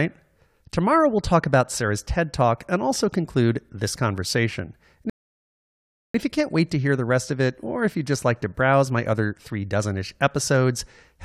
Tomorrow we'll talk about Sarah's TED talk and also conclude this conversation. And if you can't wait to hear the rest of it, or if you'd just like to browse my other three dozen ish episodes,